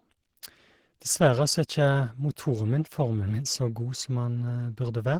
Dessverre så er ikke motoren min, formen min, så god som han burde være.